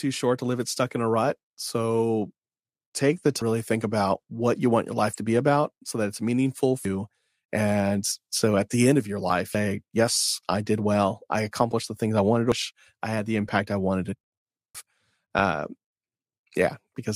too short to live it stuck in a rut. So take the time really think about what you want your life to be about so that it's meaningful for you. And so at the end of your life, say, Yes, I did well. I accomplished the things I wanted to accomplish. I had the impact I wanted to Uh, yeah, because